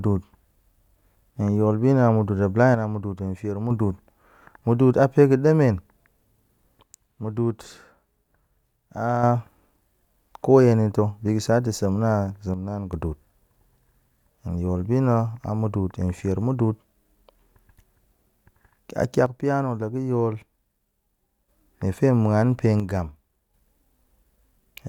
mudu'ut, hen yol bi na̱ a mudu'ut, muop la hen a mudu'ut, hen fier mudu'ut, mudu'ut a pae ga̱ ɗemen. Mudu'ut ah koye na̱ to a bi ga̱ sa to sem na̱ a zemnaan goedu'ut, hen yol bi na̱ a mudu'ut, hen fier mudu'ut. A tiak pia na̱ la ga̱ yol, niefe hen muan pae ngam,